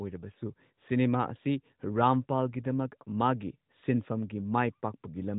ꯑꯣꯢꯔꯕꯁꯨ cinema ꯑꯁꯤ ꯔꯥꯝꯄꯥꯜꯒꯤꯗꯃꯛ ꯃꯥꯒꯤ ꯁꯤꯟꯐꯝꯒꯤ ꯃꯥꯢꯄꯥꯛꯄꯒꯤ